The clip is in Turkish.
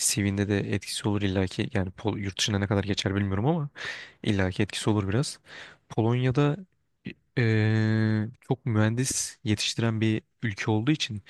CV'nde de etkisi olur illaki. Yani Pol yurt dışına ne kadar geçer bilmiyorum ama illaki etkisi olur biraz. Polonya'da ee, çok mühendis yetiştiren bir ülke olduğu için